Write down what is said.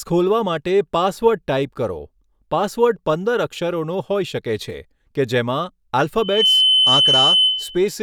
ખોલવા માટે password type કરો.પાસવર્ડ પંદર અક્ષરોનો હોઈ શકે છે કે જેમાં આલ્ફાબેટ્સ, આંકડા, સ્પેસિસ